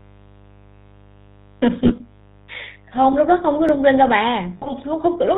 không lúc đó không có rung rinh đâu bà không không, không lúc